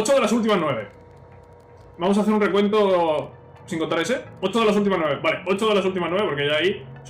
8 de las últimas 9. Vamos a hacer un recuento sin contar ese. 8 de las últimas 9. Vale, 8 de las últimas 9 porque ya ahí son